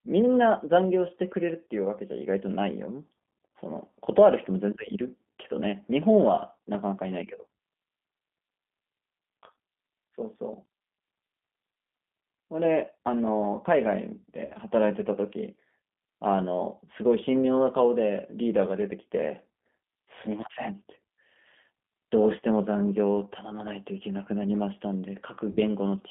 みんな残業してくれるっていうわけじゃ意外とないよ。その、断る人も全然いるけどね。日本はなかなかいないけど。そうそう。俺、あの、海外で働いてた時、あの、すごい神妙な顔でリーダーが出てきて、すみませんって。どうしても残業を頼まないといけなくなりましたんで、各言語のチ